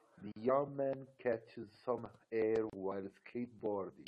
The young man catches some air while skateboarding.